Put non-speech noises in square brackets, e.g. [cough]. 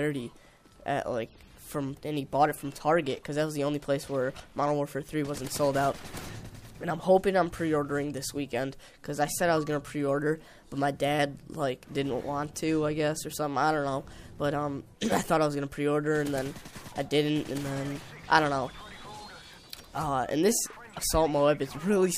at like from and he bought it from Target because that was the only place where Modern Warfare 3 wasn't sold out. And I'm hoping I'm pre-ordering this weekend because I said I was gonna pre-order, but my dad like didn't want to, I guess, or something. I don't know. But um, [clears throat] I thought I was gonna pre-order and then I didn't, and then I don't know. Uh, and this assault Moab is really